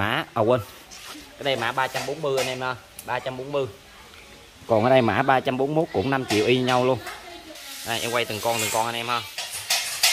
mã à quên cái đây mã 340 anh em ha 340 còn ở đây mã 341 cũng 5 triệu y nhau luôn đây em quay từng con từng con anh em ha